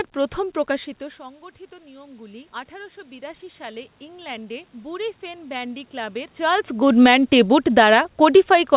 প্রথম প্রকাশিত সংগঠিত নিয়মগুলি আঠারোশো বিরাশি সালে ইংল্যান্ডে বুরি ফেন ব্যান্ডি ক্লাবের চার্লস গুডম্যান টেবুট দ্বারা কোডিফাই